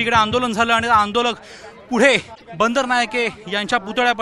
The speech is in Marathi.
इकडे आंदोलन झालं आणि आंदोलक पुढे बंदर नायके यांच्या पुतळ्यापाशी